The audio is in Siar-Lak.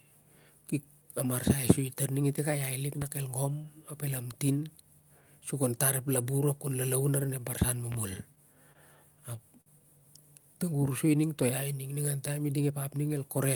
ki amamarsai sai tar i lik a ai lik na kel gom ap el lamtin su kon tar ep labur ap ep lalun arin ep barson momot ap ur soi ining to ai ning ap i ding ep fam ningel kores